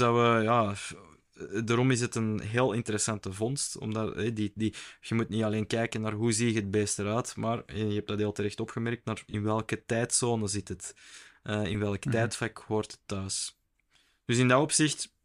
dat we, ja, daarom is het een heel interessante vondst. Omdat, die, die, je moet niet alleen kijken naar hoe zie je het beest eruit, maar eh, je hebt dat heel terecht opgemerkt, naar in welke tijdzone zit het. Eh, in welk mhm. tijdvak hoort het thuis. Dus in dat opzicht,